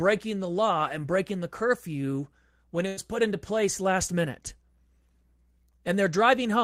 breaking the law and breaking the curfew when it was put into place last minute. And they're driving home